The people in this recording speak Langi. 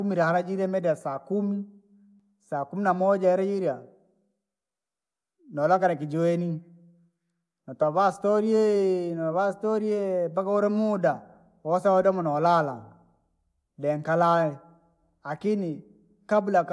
nafumire ara jirya mida ya saa kumi, saa kumi namoja liirya. Nolakala nakijiweni, notovaa stori novaastoni mpaka ura muda, wosa wodoma noo lala, dee nkalale, akini kabla